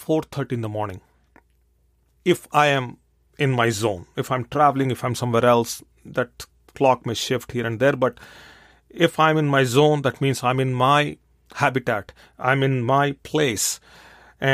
4:30 in the morning. If I am in my zone, if I'm traveling, if I'm somewhere else, that clock may shift here and there, but if I'm in my zone, that means I'm in my habitat, I'm in my place,